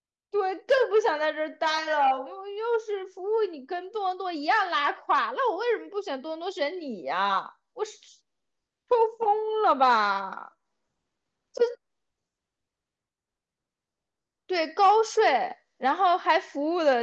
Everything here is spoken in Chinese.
对，更不想在这儿待了。我又是服务你跟多伦多一样拉垮，那我为什么不选多伦多选你呀、我是抽风了吧？对，高税，然后还服务的